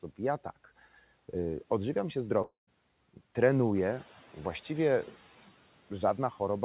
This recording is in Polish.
Ja tak, odżywiam się zdrowo, trenuję, właściwie żadna choroba